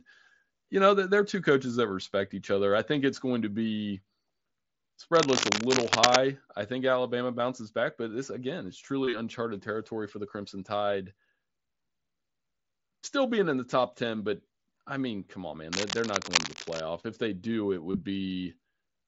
you know, they're two coaches that respect each other. I think it's going to be, spread looks a little high. I think Alabama bounces back, but this again is truly uncharted territory for the Crimson Tide. Still being in the top 10, but I mean, come on, man. They're not going to the playoff. If they do, it would be